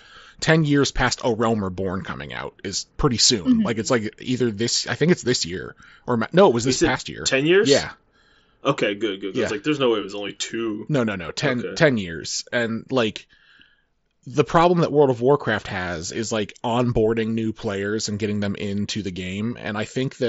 10 years past a realm reborn coming out is pretty soon mm-hmm. like it's like either this i think it's this year or no it was this past year 10 years yeah okay good good, Yeah. like there's no way it was only two no no no 10 okay. 10 years and like the problem that World of Warcraft has is like onboarding new players and getting them into the game. And I think that